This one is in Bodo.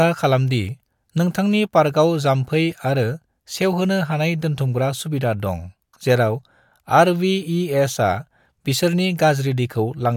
खालामदि नोंथांनि पार्कआव जाम्फै आरो सेवहोनो हानाय दोनथुमग्रा सुबिदा दं जेराव आर.वी.ई.एस. आ बिसोरनि गाज्रि दैखौ